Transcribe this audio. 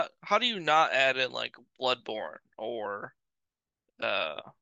how do you not add in like Bloodborne or uh